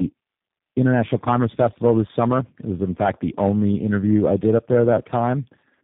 International Climbers Festival this summer. It was, in fact, the only interview I did up there that time.